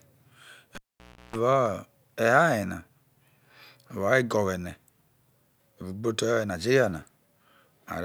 evao ehaa yena woho egoghene ubroto nigeria na mare